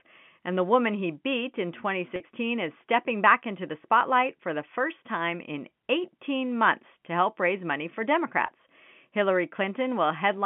and the woman he beat in 2016 is stepping back into the spotlight for the first time in 18 months to help raise money for Democrats. Hillary Clinton will headline